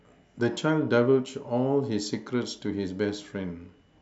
the child divulged all his secrets to his best friend